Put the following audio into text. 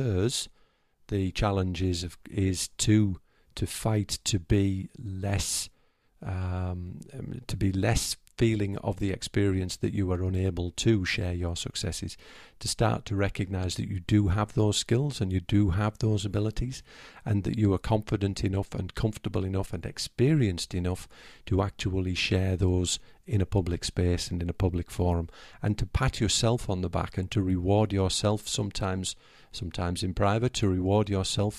the challenge is of, is to to fight to be less um, um to be less feeling of the experience that you are unable to share your successes, to start to recognize that you do have those skills and you do have those abilities, and that you are confident enough and comfortable enough and experienced enough to actually share those in a public space and in a public forum, and to pat yourself on the back and to reward yourself sometimes, sometimes in private, to reward yourself